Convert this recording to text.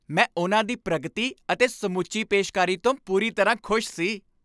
ਮੈਂ ਉਨ੍ਹਾਂ ਦੀ ਪ੍ਰਗਤੀ ਅਤੇ ਸਮੁੱਚੀ ਪੇਸ਼ਕਾਰੀ ਤੋਂ ਪੂਰੀ ਤਰ੍ਹਾਂ ਖੁਸ਼ ਸੀ।